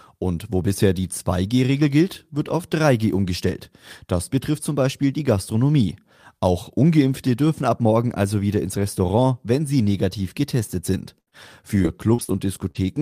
Und wo bisher die 2G-Regel gilt, wird auf 3G umgestellt. Das betrifft zum Beispiel die Gastronomie. Auch ungeimpfte dürfen ab morgen also wieder ins Restaurant, wenn sie negativ getestet sind. Für Clubs und Diskotheken